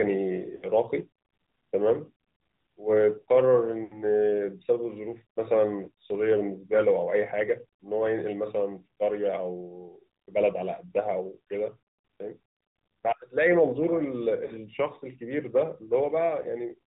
سكني راقي تمام وقرر ان بسبب الظروف مثلا اقتصاديه بالنسبه له او اي حاجه ان هو ينقل مثلا في قريه او في بلد على قدها او كده فهتلاقي منظور ال- الشخص الكبير ده اللي هو بقى يعني